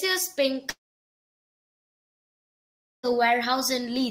Pink The Warehouse in